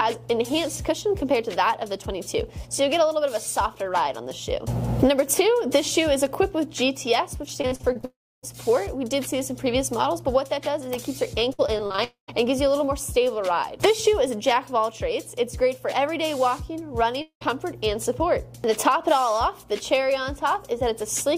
has enhanced cushion compared to that of the 22, so you'll get a little bit of a softer ride on the shoe. Number two, this shoe is equipped with GTS, which stands for go-to support. We did see this in previous models, but what that does is it keeps your ankle in line and gives you a little more stable ride. This shoe is a jack of all trades. It's great for everyday walking, running, comfort, and support. And to top it all off, the cherry on top is that it's a sleeker,